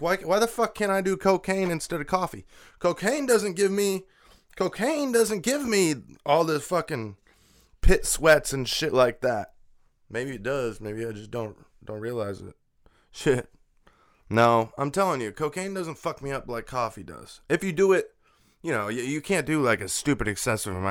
why why the fuck can I do cocaine instead of coffee? Cocaine doesn't give me cocaine doesn't give me all the fucking pit sweats and shit like that. Maybe it does. Maybe I just don't don't realize it. Shit. No, I'm telling you, cocaine doesn't fuck me up like coffee does. If you do it, you know, you, you can't do like a stupid excessive